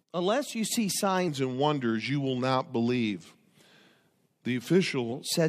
Unless you see signs and wonders, you will not believe. The official said